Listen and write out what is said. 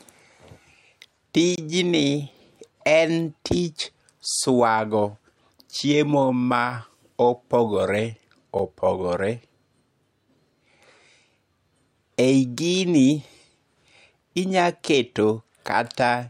Tijni en tich swago chiemo ma opogore opogore. Eyi gini inyalo keto kata